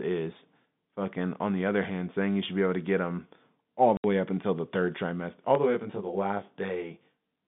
is. Fucking on the other hand, saying you should be able to get them all the way up until the third trimester, all the way up until the last day